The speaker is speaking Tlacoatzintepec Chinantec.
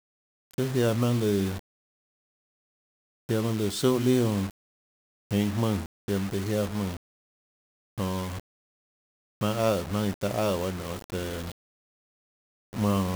søâ ziaã jmaønâ lùã ziaã jmaønâ lùã súhã lià jonã jeinhå jmùnã ziaã mønâ tøhê jiánâ jmùnã jonã jmaønâ áhã jmaønâ iã taã áhã baâ nionê este manã manã